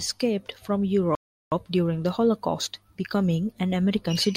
escaped from Europe during the Holocaust, becoming an American